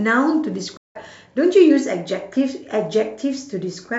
noun to describe don't you use adjectives adjectives to describe